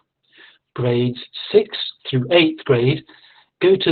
Grades sixth through eighth grade go to the